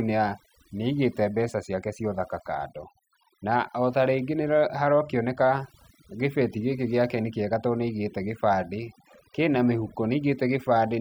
nĩaigĩte mbeca ciake cia ũthaka kando. Na otarĩngĩ nĩharakĩoneka gĩbeti gĩkĩ gĩakwa nĩkĩega tondũ nĩagĩte gĩbande, kĩna mĩhuko. Nĩagĩte gĩbande,